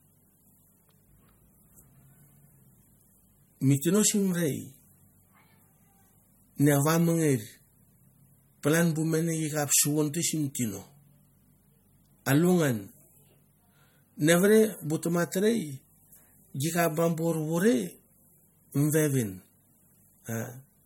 palan bu mene te gi kap suvon te sim tino a lu ngan, nevere bu tamatrei gi kap ba bor vore mi vevin,